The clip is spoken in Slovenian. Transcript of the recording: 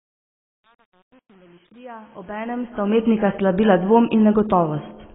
sta zaznamovala navdih in domišljija, obenem sta umetnika slabila dvom in negotovost.